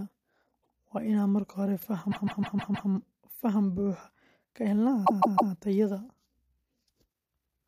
waa in an marka hore fahmo buxa ka hela tayaada,